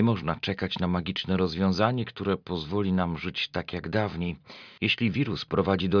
można czekać na magiczne rozwiązanie, które pozwoli nam żyć tak jak dawniej. Jeśli wirus prowadzi do